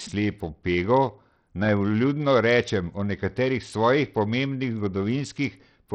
slepo pego, naj vljudno rečem, o nekaterih svojih pomembnih zgodovinskih